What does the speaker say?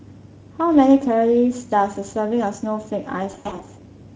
how many calories does a serving of Snowflake Ice have